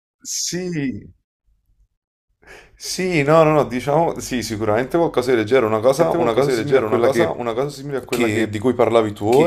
Sì, Sì, no, no, no, diciamo, sì, sicuramente qualcosa di leggero, una cosa, una cosa simile a quella che, che- di cui parlavi tu